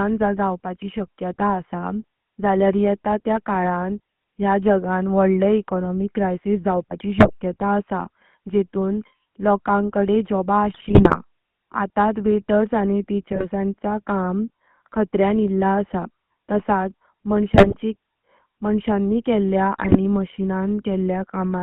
जावपाचि शक्यताय आस जाल्यार येता ता कलां या जगां वड्ले इकोनोमिक्स क्राइसिस जावपाचि शक्यतं असा जेऊन लोकांक कडे जॉबां आषीचि न्हा आतांथ वेटर्स आनी टीचर्सांचे काम खत्यान इल्ला अस्सा। तसतं मांशनांनी केले आनी मशीननां केले कामाई